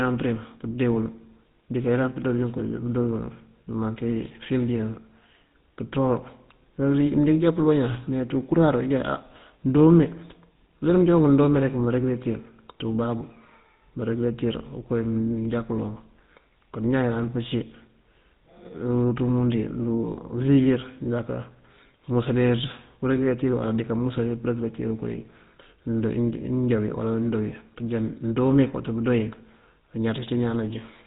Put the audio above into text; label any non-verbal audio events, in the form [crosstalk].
përim pëndee wul dika yëlan pëdoolu koo bí mëndoolul bunk nëmaŋ kayá fiŋ been nul. Këţuwa mëndíŋ já pul bañaan me ţí ukuraru këjá á ndoon mee uleru wí mënjá wuŋ ndoon mee rek mërëgëretir ţí ubabu mërëgëretir koowí mënjá kul wuŋ. Ñaan yëlanţ pëcí [hesitation] ţí umundu wí nuwiwir nëjáka musalirëţ përëgëretir waŋ dika musalir përëgëretir wí nadoo wí mënjá wí wala wí mëndoo wí këjá ndoon mee kawët pëdoo yink añaţ ţí ñaan najín.